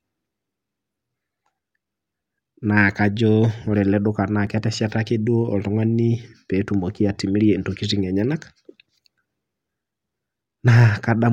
naa kajo ore ele duka naa ketesheta duo ake oltung'ani pee etum atimirie ntokiting' enyenak, naa kadamu